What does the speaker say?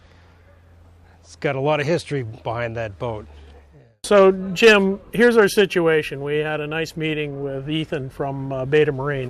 it's got a lot of history behind that boat. So, Jim, here's our situation. We had a nice meeting with Ethan from uh, Beta Marine,